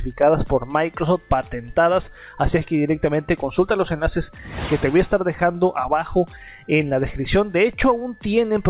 certificadas por Microsoft, patentadas. Así es que directamente consulta los enlaces que te voy a estar dejando abajo en la descripción. De hecho, aún tienen